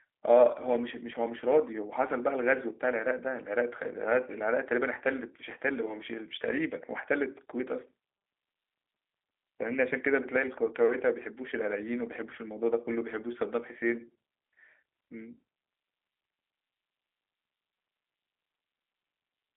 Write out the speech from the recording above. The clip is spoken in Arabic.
اه هو مش مش هو مش راضي هو حصل بقى الغزو بتاع العراق ده العراق اتخ- العراق, العراق تقريبا احتلت مش احتل هو مش مش تقريبا هو احتلت الكويت اصلا فاهمني عشان كده بتلاقي الكو- الكويت ما بيحبوش العراقيين وما بيحبوش الموضوع ده كله ما بيحبوش صدام حسين امم